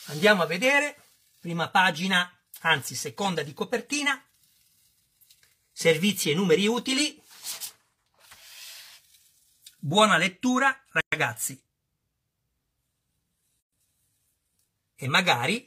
Andiamo a vedere, prima pagina anzi seconda di copertina, servizi e numeri utili. Buona lettura, ragazzi. E magari,